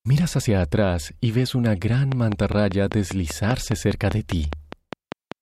Miras hacia atrás y ves una gran mantarraya deslizarse cerca de ti.